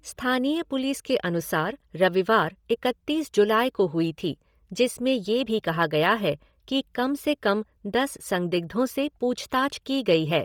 स्थानीय पुलिस के अनुसार रविवार, इकतीस जुलाई को हुई थी जिसमें ये भी कहा गया है कि कम से कम दस संदिग्धों से पूछताछ की गई है।